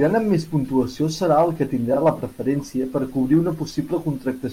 amb més puntuació serà el que tindrà la preferència per cobrir una possible contractació